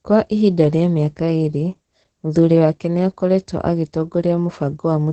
Kwa ihinda rĩa mĩaka ĩĩrĩ, mũthuri wake nĩ aakoretwo agĩtongoria mũbango wa